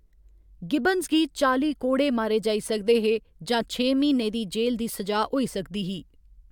Gibbons गी चाली कोड़े मारे जाई सकदे हे जां छें म्हीनें दी जे‌‌ल दी स'जा होई सकदी ही।